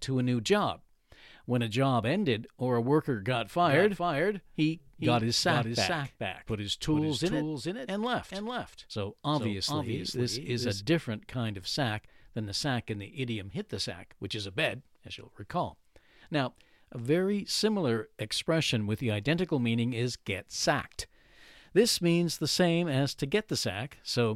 to a new job. When a job ended or a worker got fired, he got his sack back, put his tools in it, and left. So obviously, this is a different kind of sack than the sack in the idiom hit the sack, which is a bed, as you'll recall. Now, a very similar expression with the identical meaning is get sacked. This means the same as to get the sack, so